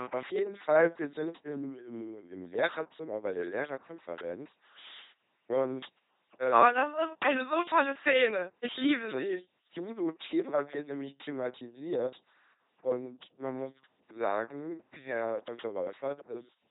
auf jeden Fall, wir sind im, im, im Lehrerzimmer bei der Lehrerkonferenz. Und. Äh, oh, das ist eine das, so tolle Szene. Ich liebe das sie. Das Judo-Thema wird nämlich thematisiert. Und man muss sagen, Herr Dr. Wolfert ist